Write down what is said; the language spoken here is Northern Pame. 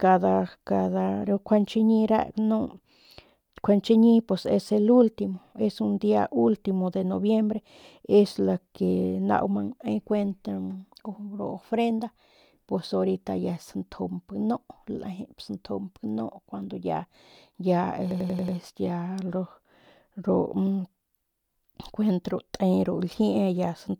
cada cada riu njuande chiñi es el ultimo es el dia ultimo de nobiembre es la que nau mang ne kuent como ofrenda pues horita ya es santjump ganu lejep santjump ganu ya ya ya kuent te ru ljiee ya